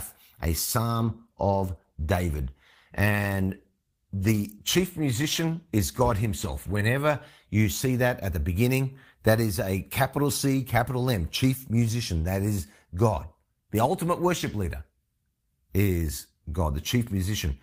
a psalm of David. And the chief musician is God himself. Whenever you see that at the beginning, that is a capital C, capital M, chief musician. That is God. The ultimate worship leader is God, the chief musician.